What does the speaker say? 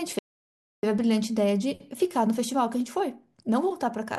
gente teve a brilhante ideia de ficar no festival que a gente foi, não voltar para